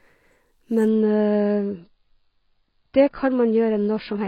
Men det kan man gjøre når som